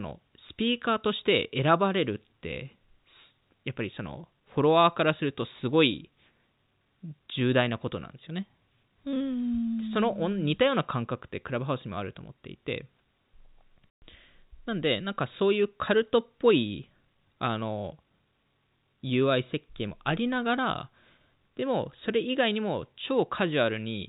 のスピーカーとして選ばれるってやっぱりそのフォロワーからするとすごい重大なことなんですよね。その似たような感覚ってクラブハウスにもあると思っていてなんでなんかそういうカルトっぽいあの UI 設計もありながらでもそれ以外にも超カジュアルに